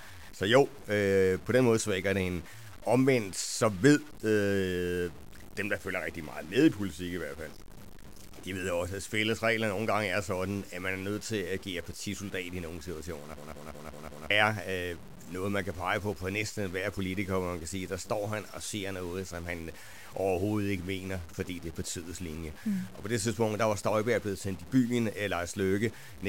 så jo, øh, på den måde svækker det hende. Omvendt så ved øh, dem, der følger rigtig meget med i politik i hvert fald, de ved også, at spillesregler nogle gange er sådan, at man er nødt til at agere partisoldat i nogle situationer. være øh, noget, man kan pege på på næsten hver politiker, hvor man kan sige, der står han og siger noget, som han overhovedet ikke mener, fordi det er partiets linje. Mm. Og på det tidspunkt, der var Støjberg blevet sendt i byen af Lars Løkke,